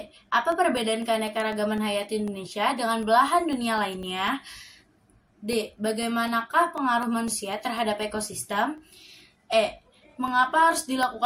Apa perbedaan keanekaragaman hayati Indonesia dengan belahan dunia lainnya? D. Bagaimanakah pengaruh manusia terhadap ekosistem? E. Mengapa harus dilakukan